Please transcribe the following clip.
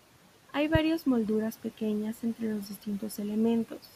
Hay varias molduras pequeñas entre los distintos elementos,